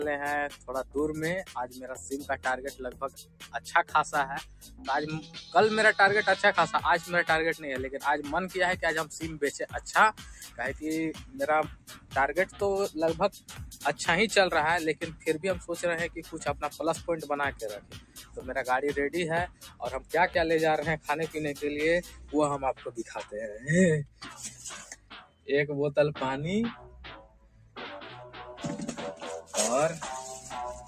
हैं थोड़ा दूर में आज मेरा सिम का टारगेट लगभग अच्छा खासा है तो आज कल मेरा टारगेट अच्छा खासा आज मेरा टारगेट नहीं है लेकिन आज मन किया है कि आज हम सिम बेचें अच्छा कहे कि मेरा टारगेट तो लगभग अच्छा ही चल रहा है लेकिन फिर भी हम सोच रहे हैं कि कुछ अपना प्लस पॉइंट बना के रखें तो मेरा गाड़ी रेडी है और हम क्या क्या ले जा रहे हैं खाने पीने के लिए वो हम आपको दिखाते हैं एक बोतल पानी और